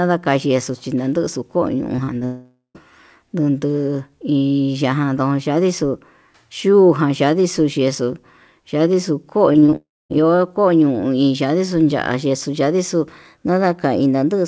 nadaka yexu chinayunxu koño kanda nundu hi yaján yon yandii xu'u yuján yandixo yexo yandixo ko'o ñojan iho koño yandixo ya'a yexo yandixo nadaka ina nduxu